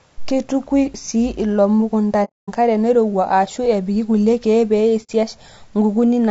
Keitukui sii ilo mukunta nkare nairowua ashuu epiki kulie keek pee eisiash nkukuni